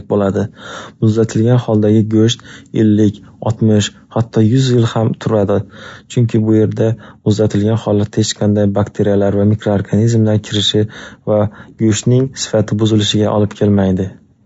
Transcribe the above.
boʻladi. Muzlatilgan holdagi goʻsht ellik, oltmish, hatto yuz yil ham turadi, chunki bu yerda muzatilgan holatda hech qanday bakteriyalar va mikroorganizmlar kirishi va goʻshtning sifati buzilishiga olib kelmaydi.